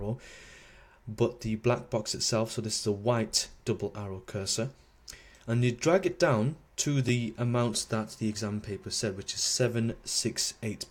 arrow but the black box itself, so this is a white double arrow cursor, and you drag it down to the amount that the exam paper said, which is 768